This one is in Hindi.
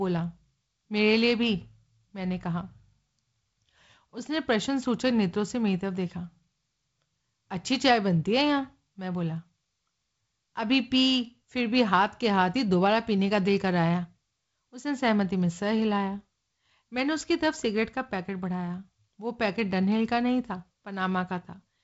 बोला मेरे लिए भी मैंने कहा उसने प्रश्न सूचक नेत्रों से मेरी तरफ देखा अच्छी चाय बनती है यहाँ मैं बोला अभी पी फिर भी हाथ के हाथ ही दोबारा पीने का दिल कराया उसने सहमति में सह हिलाया मैंने उसकी तरफ सिगरेट का पैकेट बढ़ाया वो पैकेट डनहिल का नहीं था पनामा का था